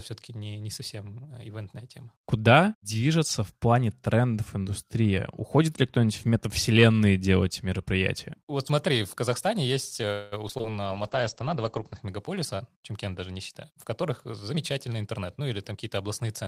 все-таки не, не совсем э, ивентная тема. Куда движется в плане трендов индустрия? Уходит ли кто-нибудь в метавселенные делать мероприятия? развития? Вот смотри, в Казахстане есть э, условно Алмата и Астана, два крупных мегаполиса, Чемкент даже не считаю, в которых замечательный интернет, ну или там какие-то областные